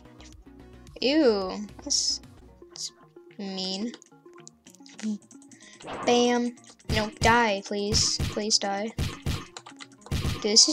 Ew, that's, that's mean. Bam. No, die, please. Please die this is